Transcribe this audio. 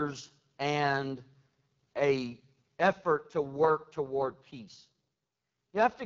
and a effort to work toward peace. You have to